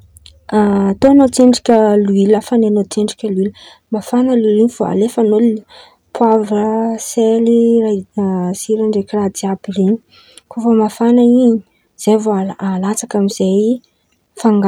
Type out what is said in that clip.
ataon̈ao atsendriky loily afanain̈ao antsendriky loily in̈y, mafan̈a loily in̈y vô alefan̈ao le- poavra, sely sira ndraiky raha jiàby ren̈y, kô fa mafan̈a in̈y zay vô alatsaka amizay